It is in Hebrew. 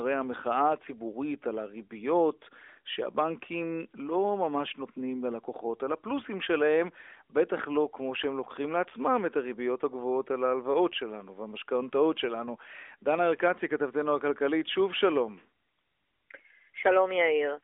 המחאה הציבורית על הריביות שהבנקים לא ממש נותנים ללקוחות על הפלוסים שלהם, בטח לא כמו שהם לוקחים לעצמם את הריביות הגבוהות על ההלוואות שלנו והמשכנתאות שלנו. דנה ארקצי, כתבתנו הכלכלית, שוב שלום. שלום יאיר.